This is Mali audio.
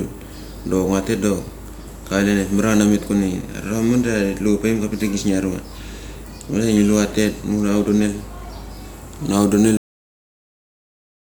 dok ngautet dok kave ambas mamar kanamet konai. A aroramo da titulucha paim gapik kisnia arucha, una ngunacha untet undonel